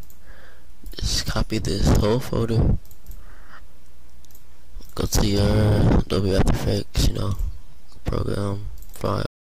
Just copy this whole folder. Go to your Adobe After Effects, you know, program, files,